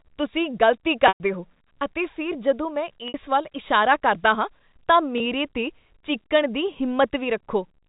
ਤੁਸੀਂ ਗ਼ਲਤੀ ਕਰਦੇ ਹੋ ਅਤੇ ਫਿਰ ਜਦੋਂ ਮੈਂ ਇਸ ਵੱਲ ਇਸ਼ਾਰਾ ਕਰਦਾ ਹਾਂ ਤਾਂ ਮੇਰੇ 'ਤੇ ਚੀਕਣ ਦੀ ਹਿੰਮਤ ਵੀ ਰੱਖੋ।